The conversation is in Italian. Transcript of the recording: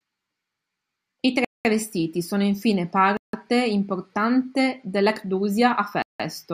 I travestiti sono infine parte importante dell'Ekdusia a Festo.